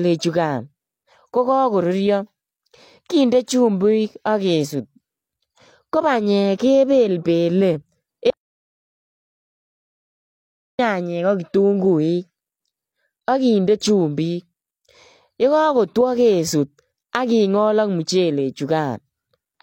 chugan kokakorurio kinde chumbik ak kesut. Kobanyek kebelbele nyanyek ak kitunguik ak kinde chumbik. Yekakotwo kesut ak kingol ak muchele chugan